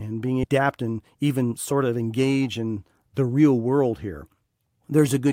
and being adapt and even sort of engage in the real world here there's a good